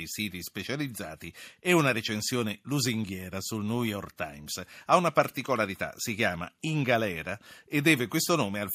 siti specializzati e una recensione lusinghiera sul New York Times. Ha una particolarità, si chiama In Galera e deve questo nome al